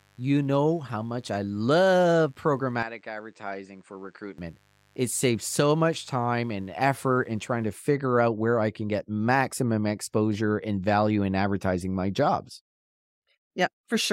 you know how much I love programmatic advertising for recruitment. It saves so much time and effort in trying to figure out where I can get maximum exposure and value in advertising my jobs. Yeah, for